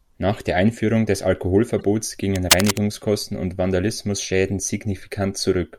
Nach der Einführung des Alkoholverbots gingen Reinigungskosten und Vandalismusschäden signifikant zurück.